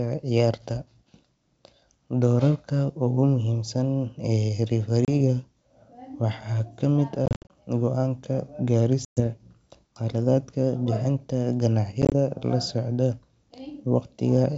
ciyaarta, doorarka ogu muhiimsan ee riferiiga waxa kamid ah goanka garista, qaladadka, bixinta ganaxyada lasocda, waqtiga